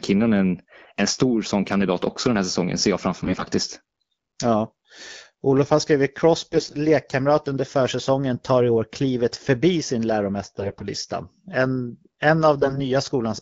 McKinnon en en, stor sån kandidat också den här säsongen, ser jag framför mig faktiskt. Ja. Olof har skrivit Crosbys lekkamrat under försäsongen tar i år klivet förbi sin läromästare på listan. En, en av den nya skolans